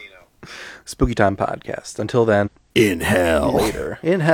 Spooky Time podcast. Until then in hell later. In